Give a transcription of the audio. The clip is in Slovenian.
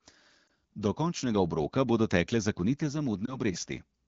Do končnega obroka bodo tekle zakonite zamudne obresti.